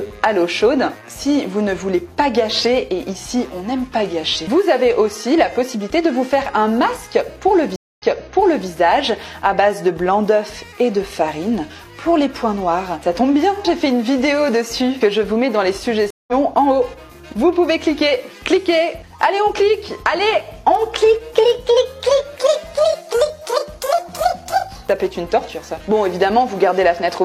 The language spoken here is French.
à l'eau chaude. Si vous ne voulez pas gâcher, et ici on n'aime pas gâcher, vous avez aussi la possibilité de vous faire un masque pour le visage à base de blanc d'œuf et de farine pour les points noirs. Ça tombe bien, j'ai fait une vidéo dessus que je vous mets dans les suggestions en haut. Vous pouvez cliquer, cliquer. Allez, on clique. Allez, on clique, clique, clique, clique. Ça une torture ça. Bon évidemment vous gardez la fenêtre